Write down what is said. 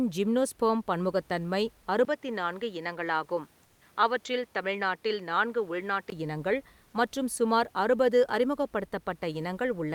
gymnosperm பன்முகத்தன்மை அறுபத்தி நான்கு இனங்களாகும், அவற்றில் தமிழ்நாட்டில் நான்கு உள்நாட்டு இனங்கள் மற்றும் சுமார் அறுபது அறிமுகப்படுத்தப்பட்ட இனங்கள்